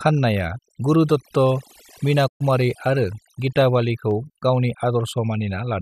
खन्नाया गुरु दत्त, मीना कुमारी आरो गीता बालीखौ गावनि आदर्श मानिना